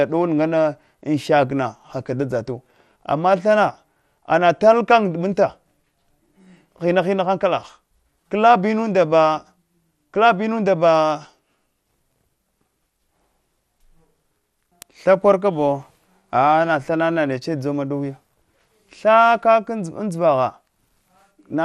dowula ngana anshakna haka dadsatu ama tha ana tal kak ndubunta nash nash hin hinna gabadaya dzadza ka tinunda ba kala inunda bat ha korkabo anameche dzoma dowiya tha kak andzivagha